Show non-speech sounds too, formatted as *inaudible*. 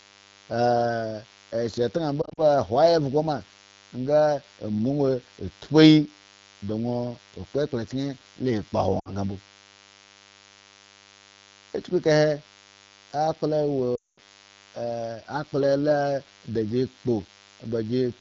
*hesitation* e shitan mbo ba hwo evgo ma nga a mou won tpuyi da won kpo ekpla chen lla kpo a hwo mbo chuku eka he *hesitation* a ji kpo baji